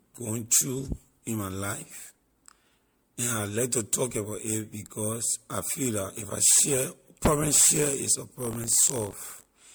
gone through in my life and I like to talk about a because I feel that if I share problem share is a problem solve